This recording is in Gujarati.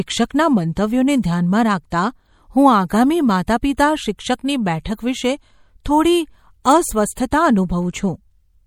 શિક્ષકના મંતવ્યોને ધ્યાનમાં રાખતાં હું આગામી માતાપિતા શિક્ષકની બેઠક વિશે થોડી અસ્વસ્થતા અનુભવું છું.